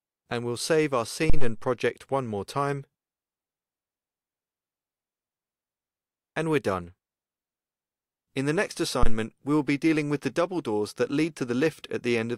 And we'll save our scene and project one more time. And we're done. In the next assignment, we will be dealing with the double doors that lead to the lift at the end of